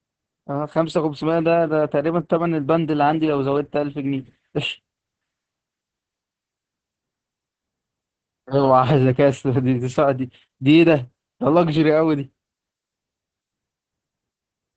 اه خمسة خمسمية ده ده تقريبا تمن البند اللي عندي لو زودت ألف جنيه اوعى ذكاء اصطناعي دي ساعة دي دي ايه ده؟ ده لكجري أوي دي